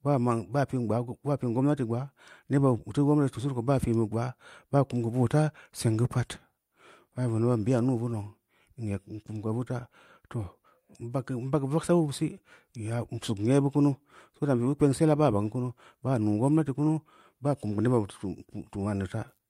ban ma’n bam pi’n gomnati gba’a, neba butu gomnati tusa reu ko baa pi’bu gba’a, baa kum geu boo ta, seng geu pad. Baa veneba n buya nuu bu nou, n eg, n kum geu obu ta. Too, n bag keu vogseu obu beu si, nya n suk nye bu kuna, bid yan pi’ bu kpengsila baa bagn kunu, baa naa gomnati kunu, baa kum geu neba butu tu ma’n neu ta,